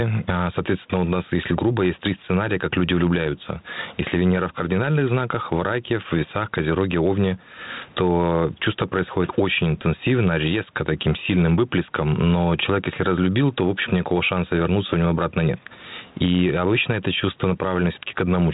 А, соответственно, у нас, если грубо, есть три сценария, как люди влюбляются. Если Венера в кардинальных знаках, в раке, в весах, козероге, овне, то чувство происходит очень интенсивно, резко, таким сильным выплеском, но человек, если разлюбил, то, в общем, никакого шанса вернуться у него обратно нет. И обычно это чувство направлено все-таки к одному